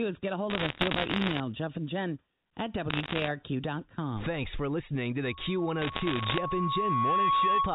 is get a hold of us. Do it by email, Jeff and Jen at WKRQ.com. Thanks for listening to the Q102 Jeff and Jen Morning Show